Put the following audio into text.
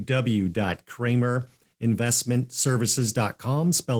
www.kramerinvestmentservices.com, spelled